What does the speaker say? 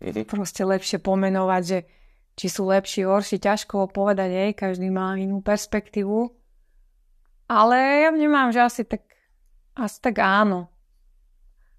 Mhm. Proste lepšie pomenovať, že či sú lepší, horší, ťažko povedať, hej, každý má inú perspektívu. Ale ja vnímam, že asi tak asi tak áno.